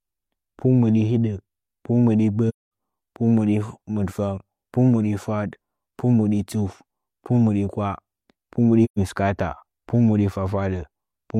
pu mbɨdi hidə, pu mbɨdi gbək pu mbɨdi mɨdfəng nu mbɨɗi fwaɗ pu mbɨɗi tuf pu mbiɗi kwah pu mbɨɗi mɨskaata pu mbɨɗi fwafwaɗə, pu